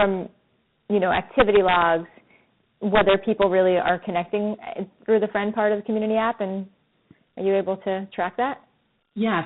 from, you know, activity logs whether people really are connecting uh, through the friend part of the community app and are you able to track that? Yeah,